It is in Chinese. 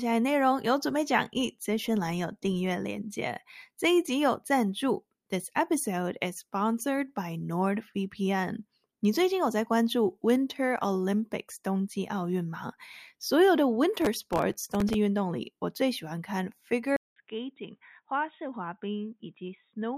下来内容有准备讲义，资讯栏有订阅链接。这一集有赞助。This episode is sponsored by NordVPN. 你最近有在关注 Winter Olympics 冬季奥运吗？所有的 Winter Sports 冬季运动里，我最喜欢看 Figure Skating 花式滑冰以及